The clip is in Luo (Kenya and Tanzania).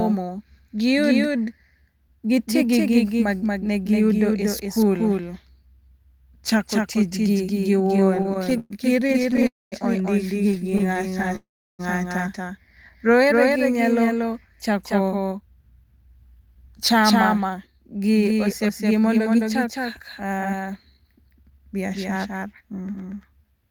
giti gi gik mane giyudo e skul e chako tijni giwuon kik girit ni mondo ondik gi go ng'at ang'ata . Rowere gi nyalo chako chama gi osiepgi mondo gichak biashara